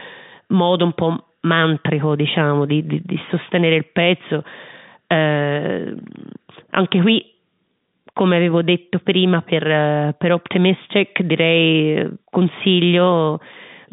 modo un po' mantrico, diciamo, di, di, di sostenere il pezzo. Eh, anche qui, come avevo detto prima, per, eh, per Optimistic direi eh, consiglio